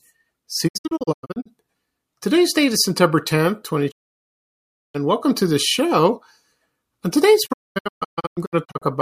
season 11. Today's date is September 10th, 2023, welcome to the show. On today's program, I'm going to talk